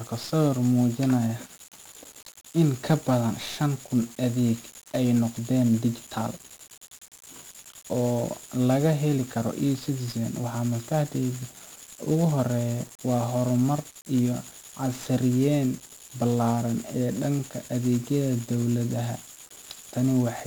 arko sawir muujinaya in in ka badan shan kun adeeg ay noqdeen digital oo laga heli karo eCitizen, waxa maskaxdayda ugu horreeya waa horumar iyo casriyeyn ballaaran oo dhanka adeegyada dawalada ah. Tani waxay